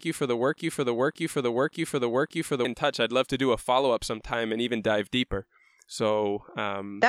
you for the work in touch. I'd love to do a follow up sometime and even dive deeper. So, um, yeah,